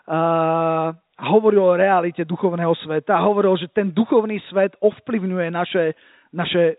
a hovoril o realite duchovného sveta a hovoril, že ten duchovný svet ovplyvňuje naše, naše